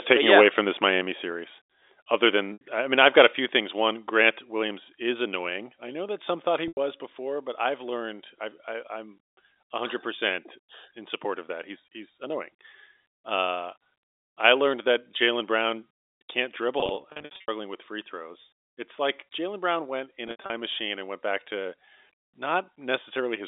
taking yeah. away from this Miami series? Other than, I mean, I've got a few things. One, Grant Williams is annoying. I know that some thought he was before, but I've learned I've, I, i am 100% in support of that. He's he's annoying. Uh, I learned that Jaylen Brown can't dribble and is struggling with free throws. It's like Jaylen Brown went in a time machine and went back to not necessarily his